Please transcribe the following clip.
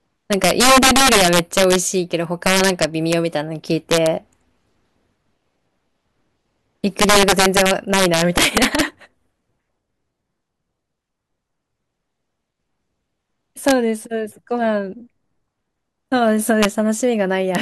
なんかインド料理はめっちゃ美味しいけど他はなんか微妙みたいなの聞いて、行く理由が全然わないなみたいな。そうです、そうです。ご飯、そうです、そうです。楽しみがないや